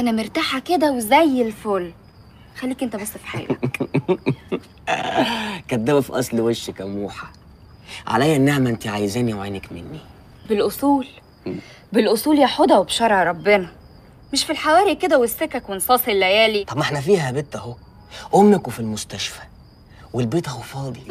انا مرتاحه كده وزي الفل خليك انت بس في حالك كدابه في اصل وشك يا موحه عليا النعمه انت عايزاني وعينك مني بالاصول بالاصول يا حوده وبشرع ربنا مش في الحواري كده والسكك ونصاص الليالي طب ما احنا فيها يا بت اهو امك وفي المستشفى والبيت اهو فاضي